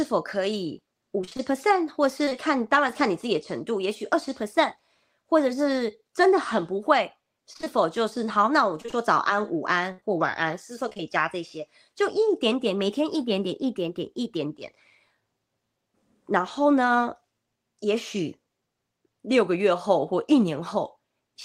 否可以五十 percent，或是看，当然看你自己的程度。也许二十 percent，或者是真的很不会，是否就是好？那我就说早安、午安或晚安，是说可以加这些，就一点点，每天一点点，一点点，一点点。然后呢？也许六个月后或一年后，